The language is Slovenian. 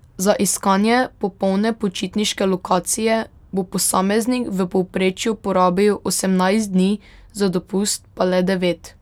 Za iskanje popolne počitniške lokacije bo posameznik v povprečju porabil osemnajst dni, za dopust pa le devet.